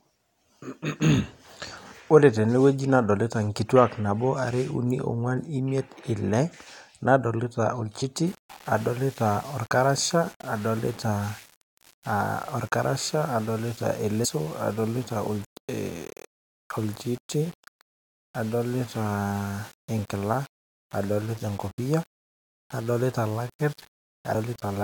Ore tenewueji nadolita nkituak nabo, are, uni ,ongwan , imiet , ile , nadolita olchiti , nadolita orkarasha , nadolita eleso, adolita enkila , adolita enkopiyia , adolita ilakir, adolita